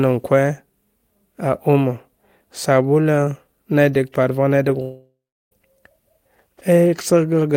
nkwe a oma sabula nai dag parvgha nai gag ghwaa a ksagagh ga